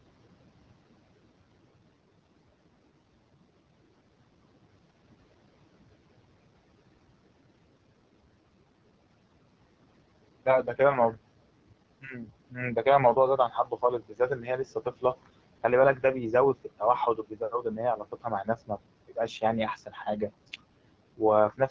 لا ده كده الموضوع مم. مم. ده كده الموضوع زاد عن حده خالص بالذات ان هي لسه طفله خلي بالك ده بيزود في التوحد وبيزود ان هي علاقتها مع ناس ما بتبقاش يعني احسن حاجه وفي نفس